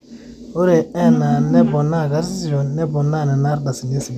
ore enaa nepona karsisisho nepona nenaardasini